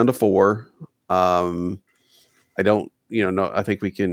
to four. Um, I don't, you know, no, I think we